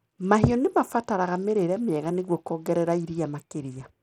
Mahiu nĩ mabataraga mĩrĩre mĩega nĩguo kuongerera iria makĩria.